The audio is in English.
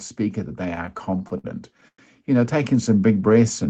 speaker, that they are confident. You know, taking some big breaths and getting that